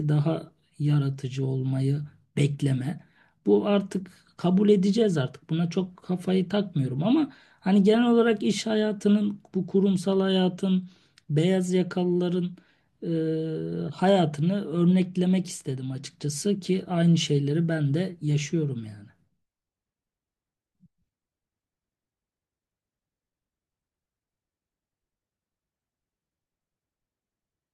daha yaratıcı olmayı bekleme bu artık kabul edeceğiz artık. Buna çok kafayı takmıyorum ama hani genel olarak iş hayatının, bu kurumsal hayatın, beyaz yakalıların e, hayatını örneklemek istedim açıkçası ki aynı şeyleri ben de yaşıyorum yani.